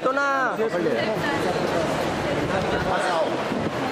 हटो ना